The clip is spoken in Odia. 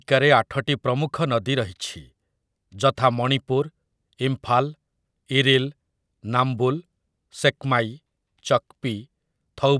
ଆଠଟି ପ୍ରମୁଖ ନଦୀ ରହିଛି, ଯଥା 'ମଣିପୁର', 'ଇମ୍ଫାଲ୍', 'ଇରିଲ୍', 'ନାମ୍ବୁଲ୍', 'ସେକ୍ମାଇ', 'ଚକ୍‌ପି',